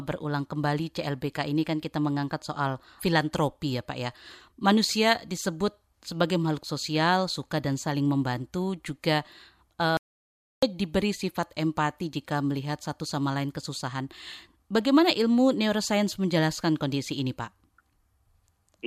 Berulang Kembali CLBK ini kan kita mengangkat soal filantropi ya Pak ya. Manusia disebut sebagai makhluk sosial, suka dan saling membantu, juga uh, diberi sifat empati jika melihat satu sama lain kesusahan. Bagaimana ilmu neuroscience menjelaskan kondisi ini Pak?